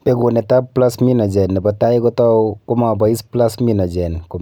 Bekunetab plasminogen nebo tai kotou ko ma bois plasminogen